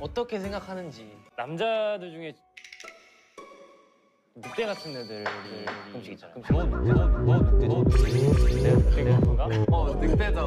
어떻게 생각하는지 남자들 중에 늑대 같은 애들이 가끔씩 있잖아요. 너 늑대죠? 너 늑대죠? 내가 늑대 그건가? 어 늑대죠.